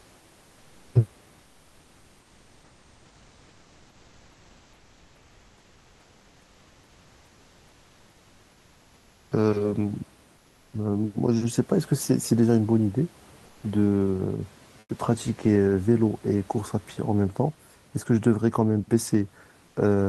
Euh, euh, moi, je sais pas, est-ce que c'est c'est déjà une bonne idée? de, de pratiquer euh, vélo et course à pied en même temps, est-ce que je devrais quand même baisser